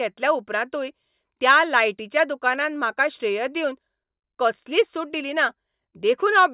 घेतल्या उपरांतूय त्या लायटीच्या दुकानान म्हाका श्रेय दिवन कसलीच सूट दिलीना देखून हांव